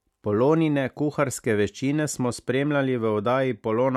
Polonine kuharske veščine smo spremljali v oddaji Polona